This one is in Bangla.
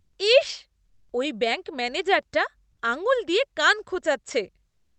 ইস! ওই ব্যাঙ্ক ম্যানেজারটা আঙুল দিয়ে কান খোঁচাচ্ছে।